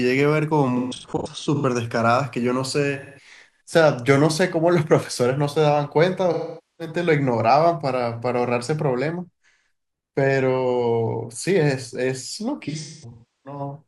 llegué a ver como muchas cosas súper descaradas que yo no sé, o sea, yo no sé cómo los profesores no se daban cuenta o lo ignoraban para, para ahorrarse problemas, pero sí, es, es loquísimo como uno...